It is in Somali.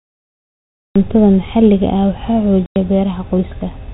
cuntada maxalliga ah waxaa xoojiya beeraha qoyska.